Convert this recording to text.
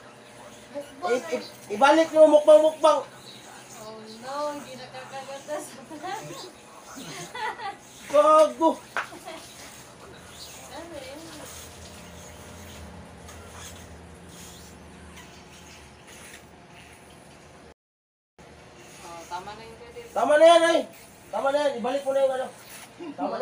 ibalik yung mukbang-mukbang. Oh no, hindi nakakaganda sa plan. Gago. Oh, tama na Tama na yan, ay. Tama na yan. Ibalik mo na yung ano. Tama